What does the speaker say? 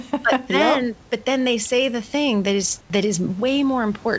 but then yep. but then they say the thing that is that is way more important